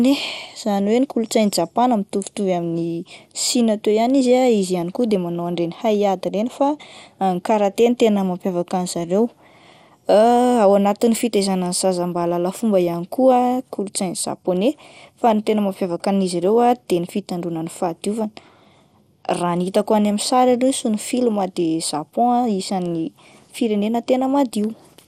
izany hoe ny kolotsain'i Japana mitovitovy amin'i Sina teo ihany izy ah, izy ihany koa de manao ireny hay ady ireny fa ny karate no tena mampiavaka an'ny zareo, ao anatin'ny fitaizana ny zaza mba ahalala fomba ihany koa kolotsain'ny japoney fa ny tena mampiavaka an'izy ireo ah de ny fitandrona ny fahadiovana, raha ny hitako any amin'ny sary aloha sy ny filma de Japon isan'ny firenena tena madio.